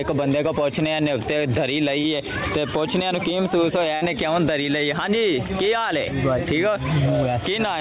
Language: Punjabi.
ਇੱਕ ਬੰਦੇ ਕੋ ਪੁੱਛਨੇ ਆ ਨਿਫਤੇ ਧਰੀ ਲਈ ਹੈ ਤੇ ਪੁੱਛਨੇ ਨੂੰ ਕੀ ਮਹਿਸੂਸ ਹੋਇਆ ਨੇ ਕਿਉਂ ਧਰੀ ਲਈ ਹਾਂਜੀ ਕੀ ਹਾਲ ਹੈ ਠੀਕ ਹੋ ਕੀ ਨਾਮ ਹੈ